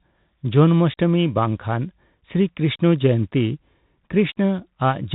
ᱡᱚᱱᱢᱟᱥᱴᱚᱢᱤ ᱵᱟᱝ ᱠᱷᱟᱱ ᱥᱨᱤ ᱠᱨᱤᱥᱱᱚ ᱡᱚᱭᱚᱱᱛᱤ ᱠᱨᱤᱥᱱᱚ ᱟᱜ